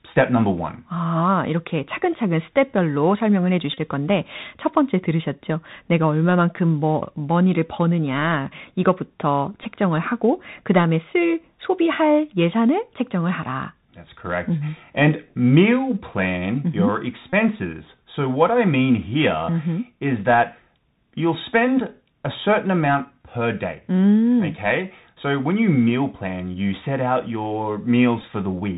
step number one. 아, 이렇게 차근차근 스텝별로 설명을 해주실 건데 첫 번째 들으셨죠? 내가 얼마만큼 뭐 머니를 버느냐 이거부터 책정을 하고 그 다음에 쓸 소비할 예산을 책정을 하라. That's correct. Mm-hmm. And meal plan mm-hmm. your expenses. So, what I mean here mm-hmm. is that you'll spend a certain amount per day. Mm. Okay? So when you meal plan, you set out your meals for the week.